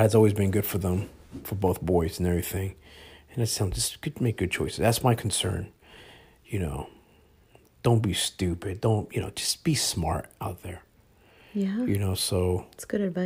has always been good for them, for both boys and everything. And it sounds Just good, make good choices. That's my concern. You know, don't be stupid. Don't you know? Just be smart out there. Yeah. You know, so it's good